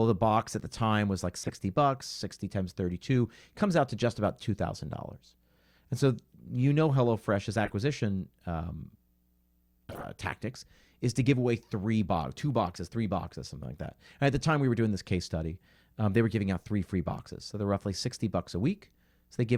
the box at the time was like 60 bucks, 60 times 32 comes out to just about $2,000. And so you know HelloFresh's acquisition um, uh, tactics is to give away three box, two boxes, three boxes, something like that. And at the time we were doing this case study, um, they were giving out three free boxes. So they're roughly 60 bucks a week. So they give